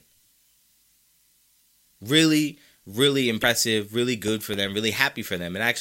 Really, really impressive. Really good for them. Really happy for them. It actually